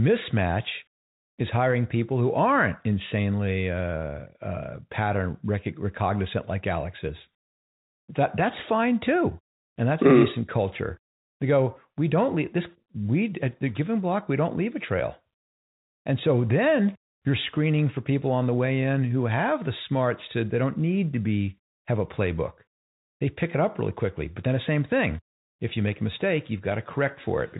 mismatch is hiring people who aren't insanely uh, uh, pattern rec- recognizant like Alex is. That that's fine too, and that's a mm. decent culture. They go, we don't leave this. We at the Giving Block, we don't leave a trail. And so then you're screening for people on the way in who have the smarts to, they don't need to be, have a playbook. They pick it up really quickly. But then the same thing. If you make a mistake, you've got to correct for it